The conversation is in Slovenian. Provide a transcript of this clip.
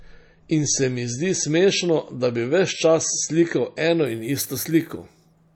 In se mi zdi smešno, da bi ves čas slikal eno in isto sliko.